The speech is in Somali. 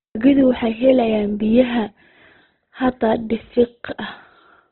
Dalagyada waxaa waxyeeleeya biyaha xad dhaafka ah.